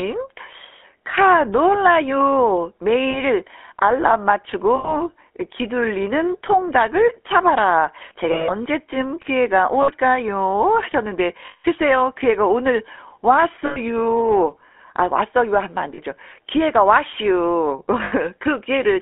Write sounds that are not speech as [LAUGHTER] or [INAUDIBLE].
카 놀라요. 매일 알람 맞추고 귀둘리는 통닭을 잡아라. 제겐 언제쯤 기회가 올까요? 하셨는데 글쎄요. 기회가 오늘 왔어요. 아, 왔어요 하면 안 되죠. 기회가 왔슈. [LAUGHS] 그 기회를